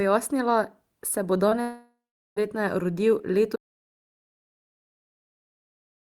pojasnila, se bo danes najverjetneje rodil letošnji